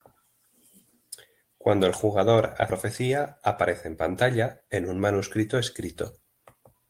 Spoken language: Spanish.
Cuando el jugador profecía, aparece en pantalla en un manuscrito escrito.